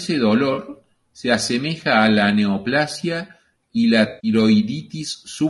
dolor se asemeja a la neoplasia y la tiroiditis